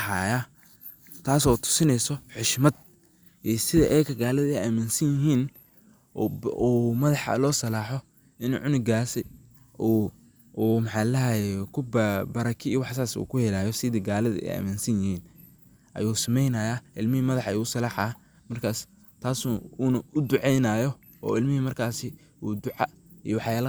usalaxaaya taaso tusineeyso xushmaad iyo siida ayaaka galadaa ey amiinsan yihiin uu uu madaxaa loo salaaxo ini cunugaasi uu uu maxa ladahaaye kuu baraaka iyo wax sas kuu helayo sidaa galada eey amiinsan yihiin ayu sameynaaya ilmiihi madaxa ayu uu salaxaaya markaas taaso uuna uu duceynaayo uu ilmiihi markaasi uu ducaa iyo waxyaala